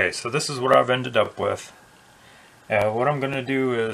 so this is what I've ended up with. And what I'm going to do is,